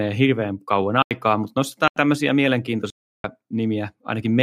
menee hirveän kauan aikaa, mutta nostetaan tämmöisiä mielenkiintoisempia nimiä ainakin